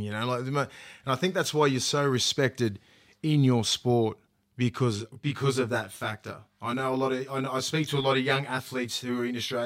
You know, like and I think that's why you're so respected in your sport because because of that factor. I know a lot of I, know, I, speak to a lot of young athletes who are in Australia,